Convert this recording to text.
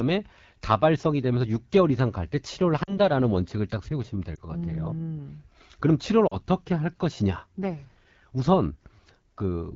다음에 다발성이 되면서 6개월 이상 갈 때 치료를 한다라는 원칙을 딱 세우시면 될 것 같아요. 음. 그럼 치료를 어떻게 할 것이냐? 네. 우선 그